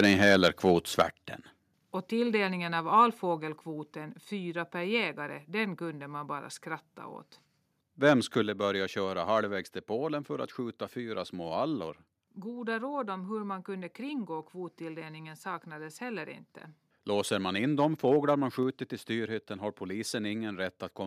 en kvotsvärten. Och tilldelningen av alfågelkvoten, fyra per jägare, den kunde man bara skratta åt. Vem skulle börja köra halvvägs till Polen för att skjuta fyra små allor? Goda råd om hur man kunde kringgå kvottilldelningen saknades heller inte. Låser man in de fåglar man skjutit i styrhytten har polisen ingen rätt att